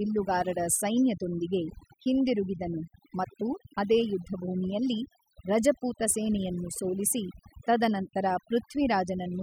ಬಿಲ್ಲುಗಾರರ ಸೈನ್ಯದೊಂದಿಗೆ ಹಿಂದಿರುಗಿದನು ಮತ್ತು ಅದೇ ಯುದ್ಧಭೂಮಿಯಲ್ಲಿ ರಜಪೂತ ಸೇನೆಯನ್ನು ಸೋಲಿಸಿ, ತದನಂತರ ಪೃಥ್ವಿರಾಜನನ್ನು